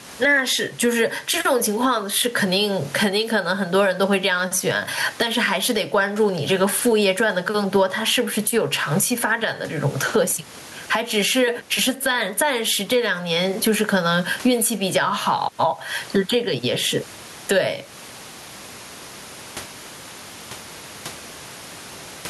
那是就是这种情况是肯定肯定可能很多人都会这样选，但是还是得关注你这个副业赚的更多，它是不是具有长期发展的这种特性，还只是只是暂暂时这两年就是可能运气比较好，就是这个也是，对